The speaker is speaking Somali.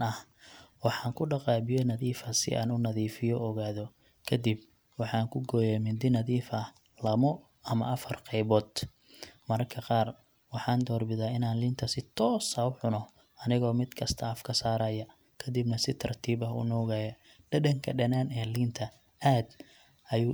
ah. Waxaan ku dhaqaa biyo nadiif ah si aan u nadiifiyo oogado. Kadib, waxaan ku gooyaa mindi nadiif ah lamo ama afar qaybood. Mararka qaar, waxaan doorbidaa inaan liinta si toos ah u cuno, anigoo mid kasta afka saaraya, kadibna si tartiib ah u nuugaya. Dhadhanka dhanaan ee liinta aad ayuu